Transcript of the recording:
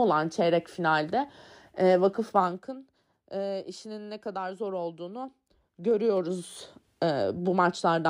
olan çeyrek finalde e, Vakıfbank'ın e, işinin ne kadar zor olduğunu görüyoruz e, bu maçlardan